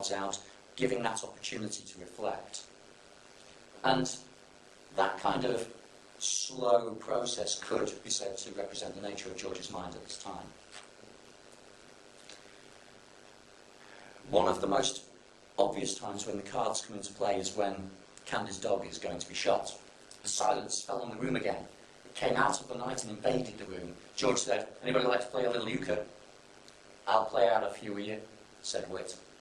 out, giving that opportunity to reflect. And that kind of slow process could be said to represent the nature of George's mind at this time. One of the most obvious times when the cards come into play is when Candy's dog is going to be shot. The silence fell on the room again. It came out of the night and invaded the room. George said, anybody like to play a little euchre? I'll play out a few of you, said Whit.